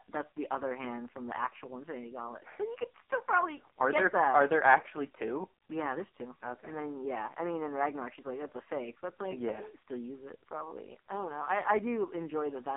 that's the other hand from the actual Infinity Gauntlet. So you could still probably are there that. are there actually two? Yeah, there's two. Okay. And then yeah, I mean, in Ragnarok, she's like, "That's a fake," but it's like, yeah, you can still use it probably. I don't know. I I do enjoy that that's